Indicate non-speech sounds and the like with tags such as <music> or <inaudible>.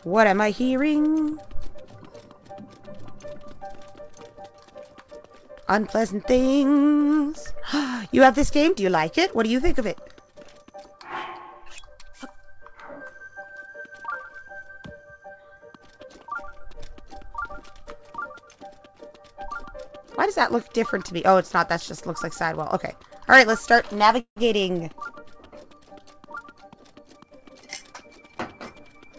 What am I hearing? Unpleasant things. <gasps> you have this game? Do you like it? What do you think of it? that look different to me? Oh, it's not. That just looks like sidewall. Okay. All right, let's start navigating.